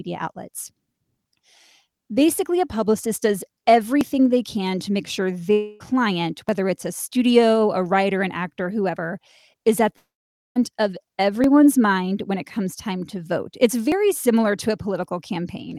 media outlets. Basically, a publicist does everything they can to make sure their client, whether it's a studio, a writer, an actor, whoever, is at the of everyone's mind when it comes time to vote. It's very similar to a political campaign.